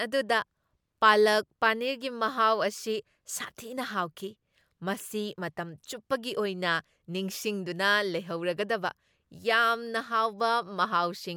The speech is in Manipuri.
ꯑꯗꯨꯗ ꯄꯥꯂꯛ ꯄꯅꯤꯔꯒꯤ ꯃꯍꯥꯎ ꯑꯁꯤ ꯁꯥꯊꯤꯅ ꯍꯥꯎꯈꯤ, ꯃꯁꯤ ꯃꯇꯝ ꯆꯨꯞꯄꯒꯤ ꯑꯣꯏꯅ ꯅꯤꯡꯁꯤꯡꯗꯨꯅ ꯂꯩꯍꯧꯔꯒꯗꯕ ꯌꯥꯝꯅ ꯍꯥꯎꯕ ꯃꯍꯥꯎꯁꯤꯡ